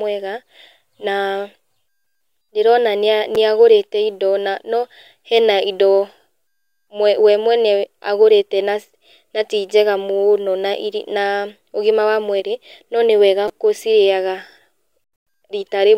mwega, na ndĩrona nĩ nĩagũrĩte indo na no hena indo we mwene agũrĩte na ti njega mũno na na ũgima wa mwĩrĩ, no nĩ wega gũcirĩaga rita